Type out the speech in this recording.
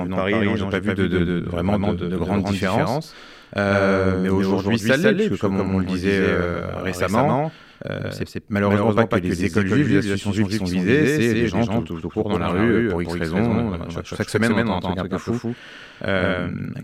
venant de Paris, non, j'ai pas vu de, vraiment de, grandes différences. Euh, mais aujourd'hui, ça l'est, puisque comme on, le disait euh, récemment, c'est malheureusement pas que les écoles juives, les institutions juives qui sont visées, c'est des gens tout, au court dans la rue pour X raisons. Chaque, semaine, on entend un truc un peu fou